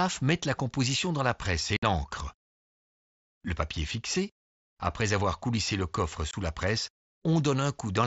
mettent la composition dans la presse et l'encre. Le papier fixé, après avoir coulissé le coffre sous la presse, on donne un coup dans